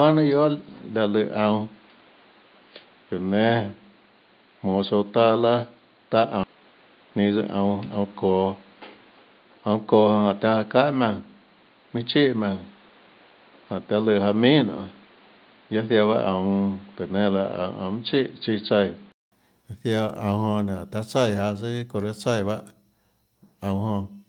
juanhà jnanà guiohà láhã lùã aunå guióå nénâ jmonå tsouã taâ iâ laà taâ aunå ninå tsøã aunå aunå çoå aunå çoå jonã jáhå taã çahà jmaùnã minhà chíhà jmaùnã jánhå taã lùã janå minhà nonê guiaâ ziaã bahâ aunå tùhå nénâ laã aunå aunå minhà chíhà chíâ tsaíã ziaã aunå jonã nénå taã tsaíã jaå søâ çounã reã tsaíã bahâ aunå